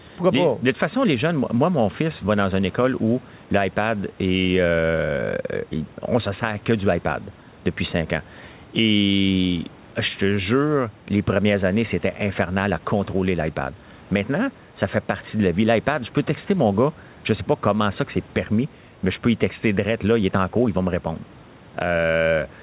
Pourquoi pas? De toute façon, les jeunes, moi, mon fils va dans une école où l'iPad est... on se sert que du iPad depuis cinq ans. Et je te jure, les premières années, c'était infernal à contrôler l'iPad. Maintenant, ça fait partie de la vie. L'iPad, je peux texter mon gars. Je ne sais pas comment ça que c'est permis, mais je peux y texter direct là. Il est en cours, il va me répondre. Euh,